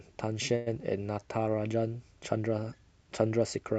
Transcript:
Tan Shen and Natarajan Chandra Chandrasekaran